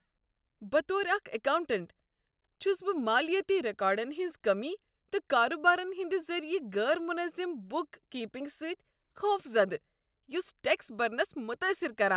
بطور اکھ اکاونٹنٹ، چھس بہ مالیٲتی ریکارڈن ہنٛز کمی تہٕ کاربارن ہٕنٛدِ ذٔریع غیر منظم بُک کیپنگ سۭتۍ خوفزدہ یس ٹیکس برنس متٲثر کران